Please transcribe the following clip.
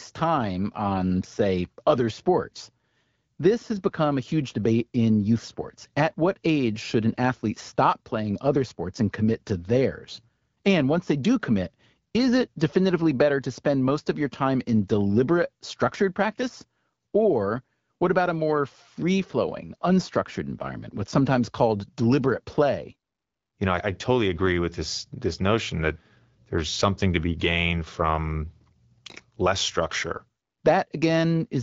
time on, say, other sports. This has become a huge debate in youth sports. At what age should an athlete stop playing other sports and commit to theirs? And once they do commit, is it definitively better to spend most of your time in deliberate, structured practice? Or what about a more free flowing, unstructured environment, what's sometimes called deliberate play? you know, I, I totally agree with this this notion that there's something to be gained from less structure. That again is